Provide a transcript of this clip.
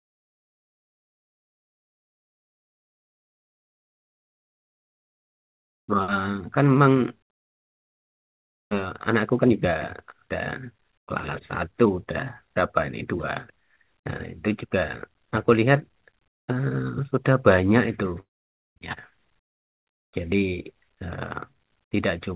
Wah, Kan memang eh, anakku kan juga udah kelas satu, udah berapa ini dua. Nah, itu juga aku lihat eh, sudah banyak itu Jadi eh, tidak